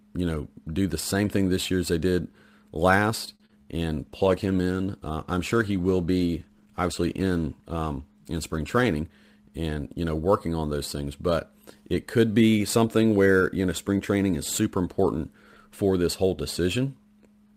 you know do the same thing this year as they did last and plug him in? Uh, I'm sure he will be obviously in um, in spring training and you know working on those things, but it could be something where you know spring training is super important for this whole decision.